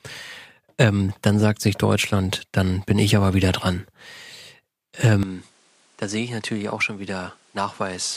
ähm, dann sagt sich Deutschland, dann bin ich aber wieder dran. Ähm, da sehe ich natürlich auch schon wieder Nachweisfragen,